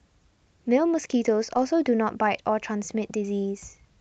male mosquitoes also do not bite or transmit disease